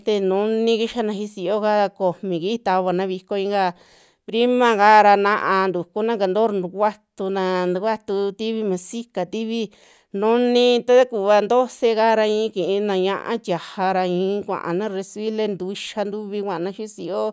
cuete, nuni kixana xii siiyoka komi kiji tavana vikoña kaa primaka ra na'a tukuna cantor tukuantuna, tukuatu tivi masica tiki, nuni takuva doce kaara i'i kii na ñáa tiaja ra i'i kuaana resfile tuixa ntuvi kaana xii siiyo